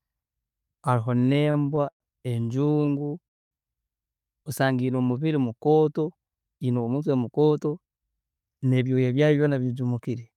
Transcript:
haroho nembwa enjungu, osanga eine omubiri mukooto, eine omutwe mukooto, nebyooya byaayo byoona bijumukire,